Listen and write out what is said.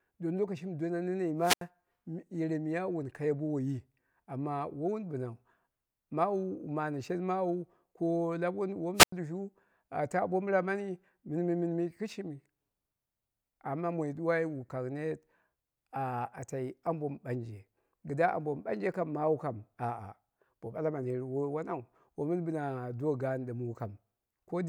don lokoshi mɨ dona nenei yere miya wun kayo bo woiya amma woi wur bɨnau maawu wu mane shenmawu ko la powom lushu, tabo mɨra mani, minmi minmi, kɨshimi amma moi ɗuwai wu kang net a tai ambo mɨ ɓanje kɨdewa ambo mɨ banje ka ah ah bo ɓala ma net woi wanau woi mɨn bɨna do gaanu kam. Ko